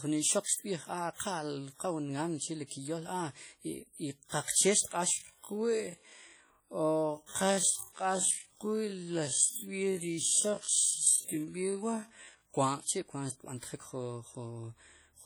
jun ixoq xtb'iij a qal qa wan gaan che ri jin kiyool a i qaqchee xtq'aax puq wi' o qal xtq'aax puq wi' xtb'iij ri ixoq i xtib'iij wa' kwaat k'chi' kwaat xtb'antjik